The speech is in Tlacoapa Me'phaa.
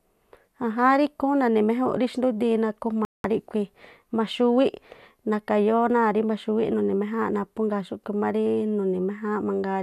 Ajáán rí ikhúún na̱ni̱ méjúnꞌ rí xndúdiin nakhu jma̱a ríkhui̱ maxúwíꞌ, nakayóo̱ rí náa̱ maxúwíꞌ nuni̱ méjáánꞌ naphú. Ngaa̱ xúꞌkhui̱ má ríí nuni̱ méjáánꞌ mangaa